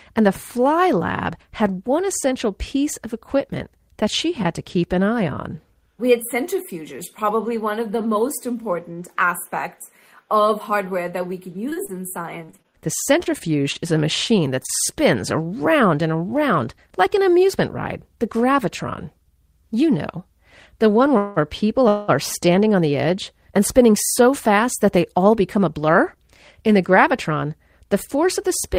and the fly lab had one essential piece of equipment that she had to keep an eye on. We had centrifuges, probably one of the most important aspects of hardware that we can use in science. The centrifuge is a machine that spins around and around like an amusement ride, the Gravitron. You know, the one where people are standing on the edge and spinning so fast that they all become a blur? In the Gravitron, the force of the spin